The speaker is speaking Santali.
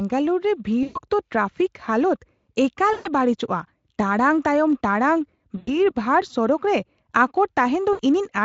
ᱵᱮᱝᱜᱟᱞᱳᱨ ᱨᱮ ᱵᱷᱤᱲ ᱚᱠᱛᱚ ᱴᱨᱟᱯᱷᱤᱠ ᱦᱟᱞᱚᱛ ᱮᱠᱟᱞ ᱵᱟᱹᱲᱤᱡᱯᱜᱼᱟ ᱾ ᱴᱟᱲᱟᱝ ᱛᱟᱭᱚᱢ ᱴᱟᱲᱟᱝ ᱵᱷᱤᱲᱼᱵᱷᱟᱲ ᱥᱚᱲᱚᱠ ᱨᱮ ᱟᱠᱚᱴ ᱛᱟᱦᱮᱱ ᱫᱚ ᱤᱧᱤᱧ